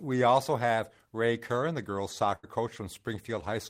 we also have Ray Curren, the girls' soccer coach from Springfield High